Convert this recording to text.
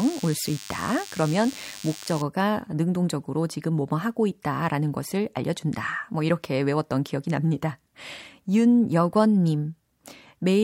올 수 있다. 그러면 목적어가 능동적으로 지금 뭐뭐 하고 있다 라는 것을 알려준다. 뭐 이렇게 외웠던 기억이 납니다. 윤여건님. 매일